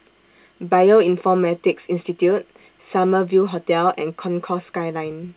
Bioinformatics Institute Summer View Hotel and Concourse Skyline